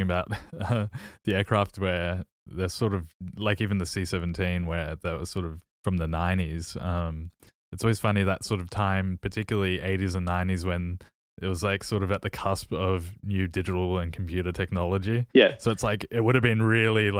about uh, the aircraft where they're sort of like even the C 17, where that was sort of from the 90s. Um, it's always funny that sort of time, particularly 80s and 90s, when it was like sort of at the cusp of new digital and computer technology. Yeah. So it's like it would have been really